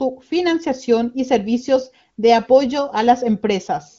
su financiación y servicios de apoyo a las empresas.